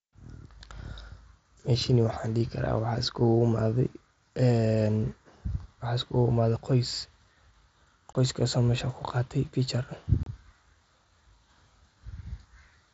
Meeshani waxaan dihi karaa waxaa iskuguimaadhey qoys. qorskasi oo meshan kuqaatey picture